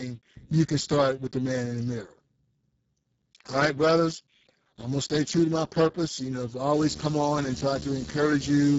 you can start with the man in the mirror. All right, brothers. I'm going to stay true to my purpose. You know, I've always come on and try to encourage you